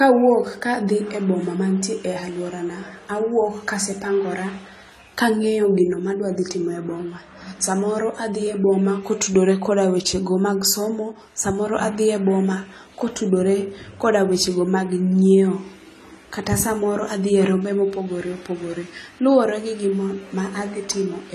Kawuok ka athi e boma manitie e aluorana, awuok ka asepango'ra kangi'o gima adwathitimo e boma, samoro athie boma kotudore koda wechogo mag somo, samoro athie boma kotudore koda wechego mag nyiewo, kata samaro athie romogo ma opogore opogore, luore gi gima athitimo